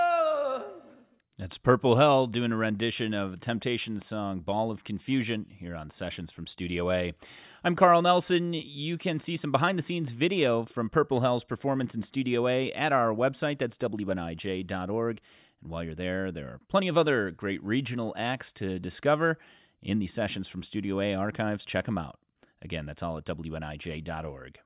That's Purple Hell doing a rendition of a Temptations song Ball of Confusion here on Sessions from Studio A. I'm Carl Nelson. You can see some behind the scenes video from Purple Hell's performance in Studio A at our website. That's WNIJ.org. And while you're there, there are plenty of other great regional acts to discover in the Sessions from Studio A archives. Check them out. Again, that's all at WNIJ.org.